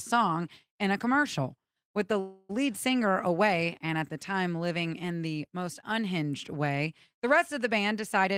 song in a commercial. With the lead singer away and at the time living in the most unhinged way, the rest of the band decided,